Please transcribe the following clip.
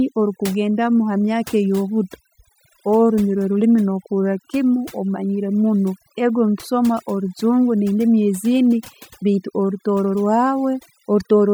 orukugendamu omu'myaka eyo'buto orwo nurro oruliimi no'kura kimu omanyire munno. Ego'netusoma orujungu ne'ndiimi ezindi baitu orutooro rwawe, orutooro